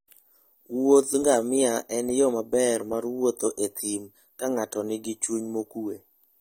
Wuodh ngamia en yo maber mar wuotho e thim ka ng'ato nigi chuny mokuwe.